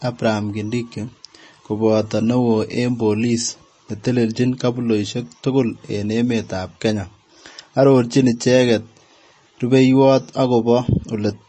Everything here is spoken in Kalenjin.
Abraham Kindiki koboto newo en police neteleljin kobuloisiek tugul en emetab Kenya ororjin icheget rupeiwot akobo